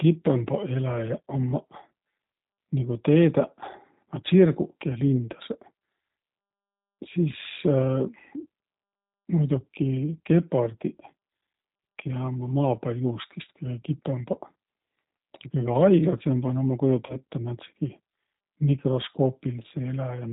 kipõmbaq eläjäq ummaq, nigu teedäq, no tsirguq, kiä lindasõq. Sis muidoki gepardiq, kiä ummaq maa pääl juuskjist kõgõ kipõmbaq.